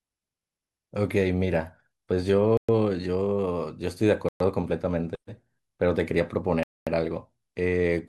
Ok, mira, pues yo, yo, yo estoy de acuerdo completamente, pero te quería proponer algo. Eh,